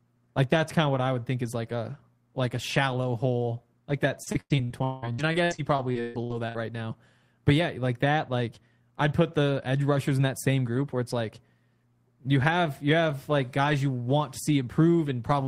Like that's kind of what I would think is like a like a shallow hole, like that 16 to 20 range. And I guess he probably is below that right now. But yeah, like that, like I'd put the edge rushers in that same group where it's like you have you have like guys you want to see improve and probably